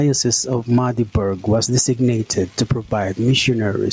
of Magdeburg was designated to provide missionaries